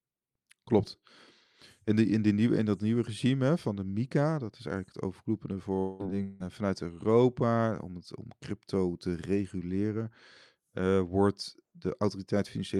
Klopt. In, die, in, die nieuwe, in dat nieuwe regime van de MICA, dat is eigenlijk het overkoepelende verordening vanuit Europa om, het, om crypto te reguleren, wordt de autoriteit financiële